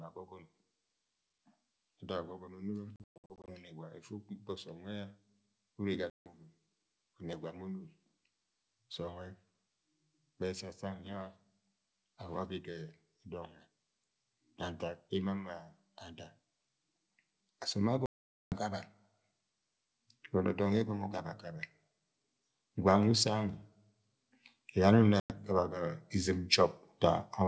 ma agọgọnọ uda ugọgọnọ onurom or uda ugọgọnọ ọnẹ gwa ufu ukpikpe ọsọm ye ure ga urom ọnẹgwa ma onurom ọsom neue gbe esa sang ya agọbẹ agẹgẹi dong nwẹ ga ntak emo ama ada asöm ma agọmọ gaba ẹgọnọ dọng ye ẹgọmọ gaba gaba, gwang usẹ anwe abani uma gaba gaba izim jọb uta abe